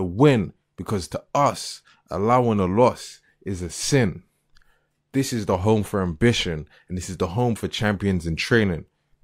win because to us, allowing a loss is a sin. This is the home for ambition, and this is the home for champions in training.